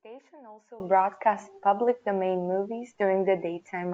station also broadcast public domain movies during the daytime